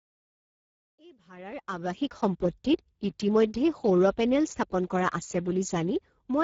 এই ভাৰাৰ আৱাসিক সম্পত্তিত ইতিমধ্যেই সৌৰ পেনেল স্থাপন কৰা আছে বুলি জানি